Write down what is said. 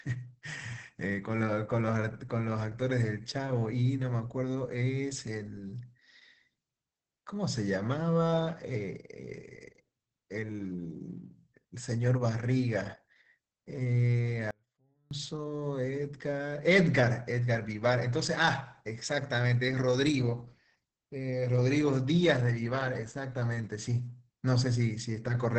eh, con, lo- con los, art- con los actores del Chavo y no me acuerdo, es el, ¿cómo se llamaba? Eh, eh, el, el señor Barriga, eh, Alfonso, Edgar, Edgar, Edgar Vivar. Entonces, ah, exactamente, es Rodrigo. Eh, Rodrigo Díaz de Vivar, exactamente, sí. No sé si, si está